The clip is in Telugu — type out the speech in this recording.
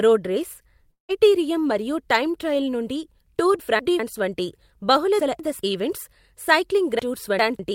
రోడ్ రేస్, క్రైటీరియం మరియు టైమ్ ట్రయల్ నుండి టూర్ డి ఫ్రాన్స్ వంటి బహుళ దశల ఈవెంట్స్, సైక్లింగ్ గ్రాండ్ టూర్స్ వంటి